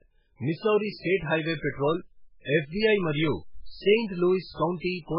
Missouri State Highway Patrol, FBI మరియు Saint Louis county